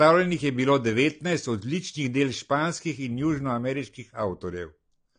Predstavljenih je bilo devetnajst odličnih del španskih in južnoameriških avtorjev.